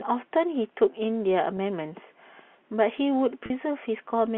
often he took in their amendments but he would preserve his core